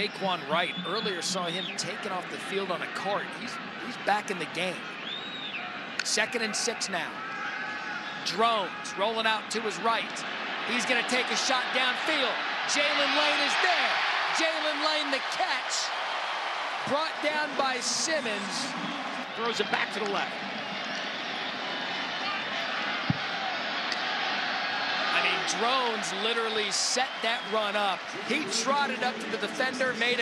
Dae'Quan Wright earlier saw him taken off the field on a cart. He's, he's back in the game. Second and six now. Drones rolling out to his right. He's going to take a shot downfield. Jaylin Lane is there. Jaylin Lane, the catch. Brought down by Simmons. Throws it back to the left. Drones literally set that run up. He trotted up to the defender, made